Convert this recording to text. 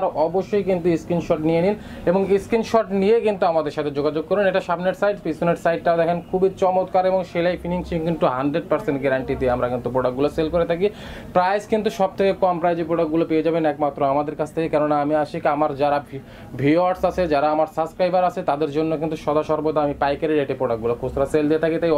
তারা অবশ্যই কিন্তু স্ক্রিনশট নিয়ে নিন এবং স্ক্রিনশট নিয়ে কিন্তু আমাদের সাথে যোগাযোগ করুন এটা সামনের সাইড পিছনের সাইডটাও দেখেন খুবই চমৎকার এবং সেলাই ফিনিশিং কিন্তু হান্ড্রেড পার্সেন্ট গ্যারান্টি দিয়ে আমরা কিন্তু প্রোডাক্টগুলো সেল করে থাকি প্রাইস কিন্তু সব থেকে কম প্রাইজে প্রোডাক্টগুলো পেয়ে যাবেন একমাত্র আমাদের কাছ থেকে কেননা আমি আসি আমার যারা ভিওয়ার্স আছে যারা আমার সাবস্ক্রাইবার আছে তাদের জন্য কিন্তু কিন্তু সদা সর্বদা আমি পাইকারি রেটে প্রোডাক্টগুলো খুচরা সেল দিয়ে থাকি তাই